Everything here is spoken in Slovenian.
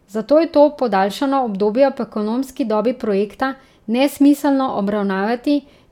Zato je to podaljšano obdobje po ekonomski dobi projekta nesmiselno obravnavati